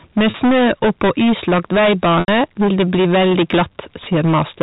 Med snø oppå islagt veibane vil det bli veldig glatt, sier